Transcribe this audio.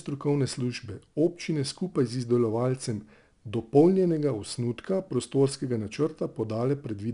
strokovne službe občine skupaj z izdelovalcem dopolnjenega osnutka prostorskega načrta podale